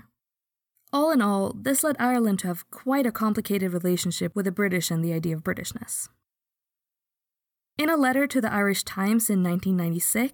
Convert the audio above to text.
All in all, this led Ireland to have quite a complicated relationship with the British and the idea of Britishness. In a letter to the Irish Times in 1996,